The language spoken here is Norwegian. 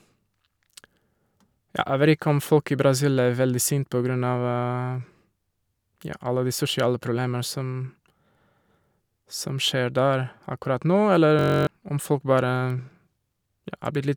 Ja, jeg vet ikke om folk i Brasil er veldig sint på grunn av, ja, alle de sosiale problemer som som skjer der akkurat nå, eller om folk bare, ja, har blitt